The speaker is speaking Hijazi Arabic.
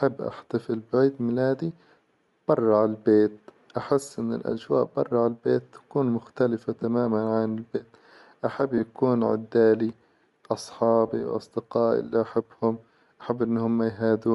أحب احتفل بعيد ميلادي برة البيت، أحس إن الأجواء برة البيت تكون مختلفة تماما عن البيت أحب يكون عدالي أصحابي وأصدقائي إللي أحبهم أحب إنهم يهادوني